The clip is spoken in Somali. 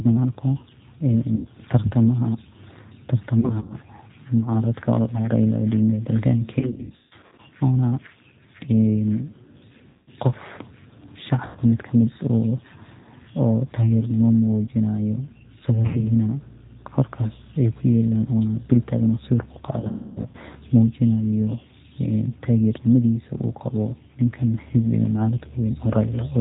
markaan arko tartamayaaha mucaaradka oo la yiraahdo Raila Odinga, oo dalka Kenya waa qof shacabku mid ka mid ah oo taageeradiisa muujinayo. Sawirradaas halkaas bay ku yaallaan, wuu kor taagan yahay oo sawir ayuu qaadanayaa isagoo muujinayo taageeradiisa uu u qabo ninkaan oo xisbiga mucaaradka weyn ee Raila